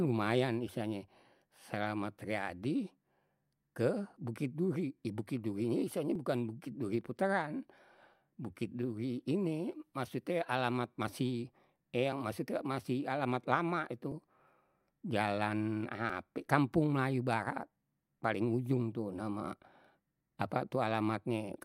lumayan istilahnye slamet riyadi ke bukit duri, bukit durinye eh istilahnye bukan bukit duri puteran bukit duri ini maksudnye alamat masih eh ya maksudnye masih alamat lama itu jalan kampung melayu barat, paling ujung tu nama apa tu alamatnye